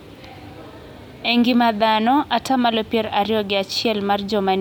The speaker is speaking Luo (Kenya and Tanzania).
E ngima dhano, atamalo pier ariyo gi achiel mar joma